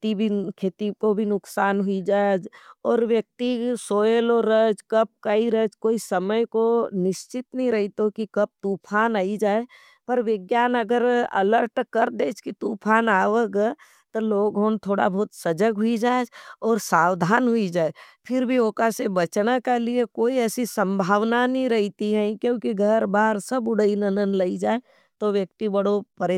भी खेती को भी नुकसान हुई जायेज। और व्यक्ति सियेलो राज। कब कई राज कोई समय को निश्चित नई राहतो। की कब तूफ़ान आयी जाये। पर विज्ञान अगर अलर्ट कर डेज की की तूफ़ान आवाग। तो लोघों थोड़ा बहुत सजक हुई जाये। और सावधान ही जायें फिर भी ओकासे बचना कालिये कोई ऐसी संभावना नहीं रहती हैं। क्योंकि घर, बार सब उडई, ननन लाही जायें तो वेक्ति बड़ो